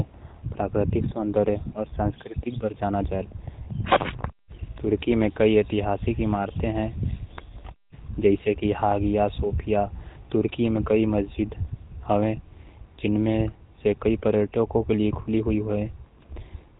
मसाला के उपयोग करे जाथे। तुर्की व्यंजन म भूमध्यसागरीय मध्य पूर्वी। मध्य एशियाई अउ बाल्कन व्यंजन के तत्व शामिल हावयं। तुर्की के कुछ लोकप्रिय व्यंजन ये हावयं। तुर्की भरवां बेल के पत्ता यालांसी